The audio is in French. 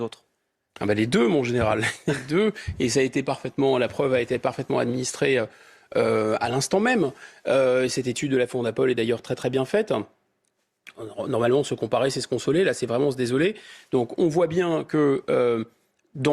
autres ah bah Les deux, mon général. Les deux. Et ça a été parfaitement, la preuve a été parfaitement administrée à l'instant même. cette étude de la Fondapol est d'ailleurs très très bien faite. Normalement, se comparer, c'est se consoler. Là, c'est vraiment se désoler. Donc, on voit bien que dans